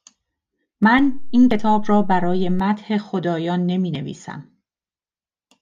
من این کتاب ر ا برای مدح خدایان نمی نویسم